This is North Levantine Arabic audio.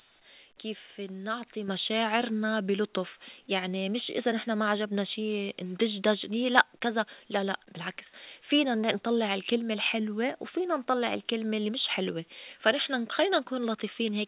كيف نعطي مشاعرنا بي لُطُف. يعني مش إذا نحن ما عجبنا شي ندج دج لأ كزا لا لأ بالعكس فينا نطلّع الكلمة الحلوة وفينا نطلّع الكلمة الّي مش حلوة. فا نحن خلّينا نكون لطيفين هيكي